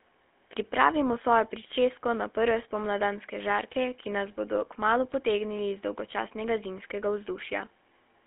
Pripravimo svojo pričesko na prve spomladanske žarke, ki nas bodo kmalu potegnili iz dolgočasnega zimskega vzdušja.